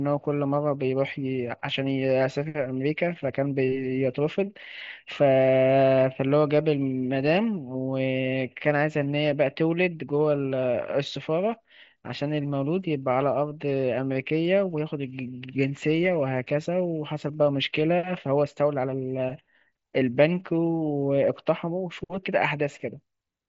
إن هو كل مرة بيروح ي... عشان يسافر أمريكا فكان بيترفض ف... فاللي هو جاب المدام وكان عايز إن هي بقى تولد جوه ال- السفارة عشان المولود يبقى على أرض أمريكية وياخد الج- الجنسية وهكذا وحصل بقى مشكلة فهو استولى على البنك واقتحموا شوية كده أحداث كده